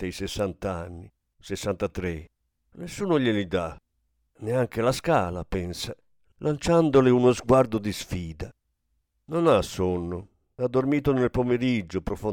i 60 anni, 63. Nessuno glieli dà. Neanche la scala, pensa, lanciandole uno sguardo di sfida. Non ha sonno, ha dormito nel pomeriggio